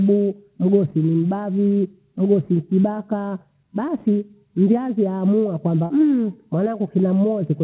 gubu. Mghosi ni mbavuu, mghosi ni kibaka. Basi mzazi aamua kwamba mmh! mwanangu kinamuozi